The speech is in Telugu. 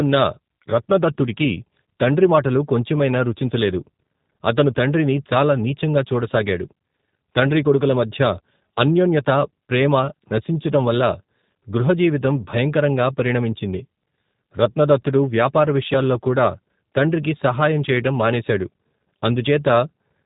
రత్నదత్తుడికి తండ్రి మాటలు కొంచెమైనా రుచించలేదు అతను తండ్రిని, చాలా నీచంగా చూడసాగాడు తండ్రీకొడుకులమధ్య అన్యోన్యతా ప్రేమా నశించటంవల్ల గృహజీవితం భయంకరంగా పరిణమించింది రత్నదత్తుడు వ్యాపార విషయాల్లో కూడా తండ్రికి సహాయం చేయటం మానేశాడు అందుచేత